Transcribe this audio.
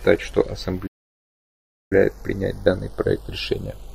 считать, что Ассамблея постановляет принять данный проект решения?